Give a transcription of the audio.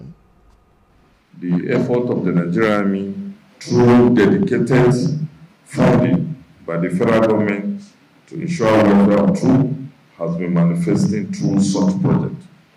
The effort of the Nigerian Army through dedicated funding by the federal government to ensure welfare of troops has been manifesting through such projects